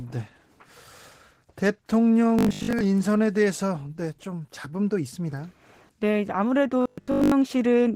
네. 대통령실 인선에 대해서 네, 좀 잡음도 있습니다. 네, 이제 아무래도 대통령실은